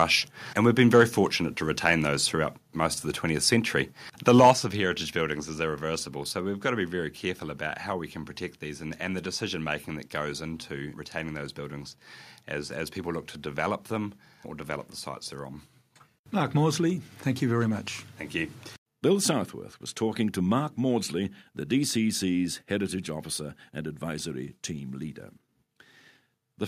rush. And we've been very fortunate to retain those throughout most of the 20th century. The loss of heritage buildings is irreversible. So we've got to be very careful about how we can protect these and, and the decision making that goes into retaining those buildings as, as people look to develop them or develop the sites they're on. Mark Maudsley, thank you very much. Thank you. Bill Southworth was talking to Mark Maudsley, the DCC's Heritage Officer and Advisory Team Leader. The